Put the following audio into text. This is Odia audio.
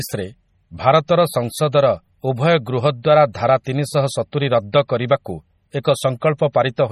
ଉଣେଇଶରେ ଭାରତର ସଂସଦର ଉଭୟ ଗୃହ ଦ୍ୱାରା ଧାରା ତିନିଶହସତୁରି ରଦ୍ଦ କରିବାକୁ ଏକ ସଂକଳ୍ପ ପାରିତ